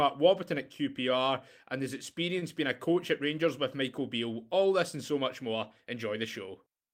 Mark Warburton at QPR, and his experience being a coach at Rangers with Michael Beale. All this and so much more. Enjoy the show.